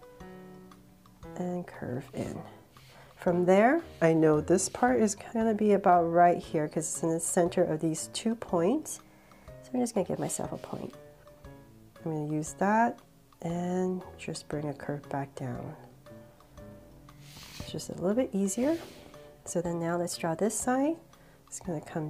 and curve in. From there, I know this part is gonna be about right here because it's in the center of these two points. So I'm just gonna give myself a point. I'm gonna use that and just bring a curve back down. It's just a little bit easier. So then now let's draw this side. It's gonna come